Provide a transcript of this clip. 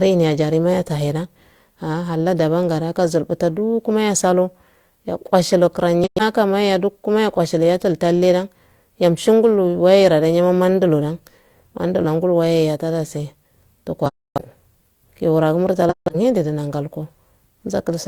en yari mayataheda hallan dabanga kazulbuta da kuma yaato yatul talle da yamshungullu wayera yandullu do mandullu mandulu wa gunyase tuku ara mo kiworanu shadeyaso musa kulusu